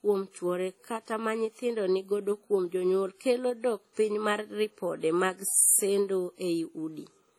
kuom chuore, kata ma nyithindo ni godo kuom jonyuol, kelo dok piny mar ripode mag sendo ei udi.